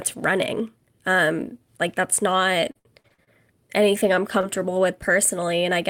that's running. Um, like that's not anything I'm comfortable with personally. And I